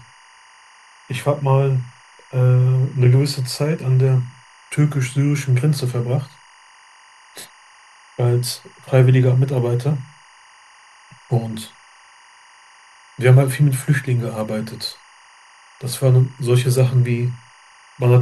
Ich habe mal äh, eine gewisse Zeit an der türkisch-syrischen Grenze verbracht, als freiwilliger Mitarbeiter. Und wir haben halt viel mit Flüchtlingen gearbeitet. Das waren solche Sachen wie Man hat